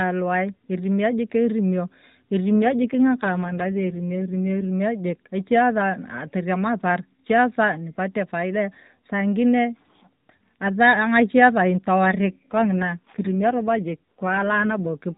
aa alowai erimio jik erimio, erimio jik erimio, erimio jik ng’akaa mandasia erimio, erimio erimio erimio jik echiesa ateriem asar, echiesa nipate faida, saa ingine ee ng’achie sain tawarik kong’ina, kirimio robo jik, kiwala nabo